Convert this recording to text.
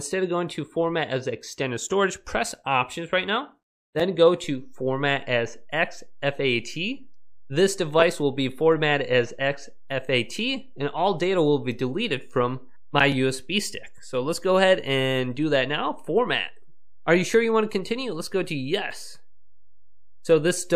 instead of going to format as extended storage, press options right now, then go to format as exFAT. This device will be formatted as exFAT and all data will be deleted from my USB stick. So let's go ahead and do that now, format. Are you sure you want to continue? Let's go to yes. So this